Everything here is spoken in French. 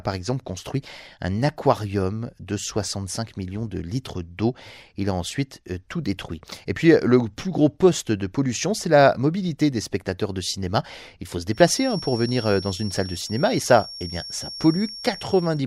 par exemple construit un aquarium de 65 millions de litres d'eau. Il a ensuite euh, tout détruit. Et puis euh, le plus gros poste de pollution, c'est la mobilité des spectateurs de cinéma. Il faut se déplacer hein, pour venir dans une salle de cinéma et ça, eh bien, ça pollue. 90%